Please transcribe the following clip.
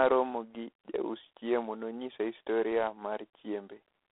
Kanaromo gi jaus chiemo, nonyisa historia mar chiembe.